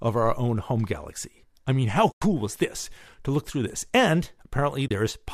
of our own home galaxy. I mean, how cool was this to look through this? And apparently there's